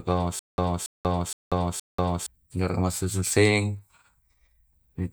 ka ka anjor massusung seng, yang